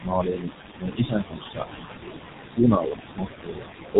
Mä olin mun isän kanssa junalla matkalla